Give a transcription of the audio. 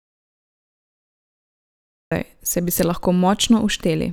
saj bi se lahko močno ušteli.